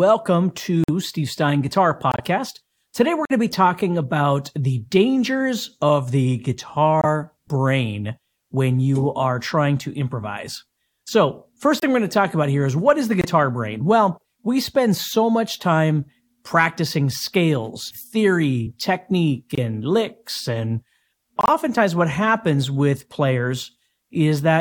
welcome to Steve Stine Guitar Podcast. Today, we're to be talking about the dangers of the guitar brain when you are trying to improvise. So, first thing we're going to talk about here is what is the guitar brain? Well, we spend so much time practicing scales, theory, technique, and licks. And oftentimes, what happens with players is that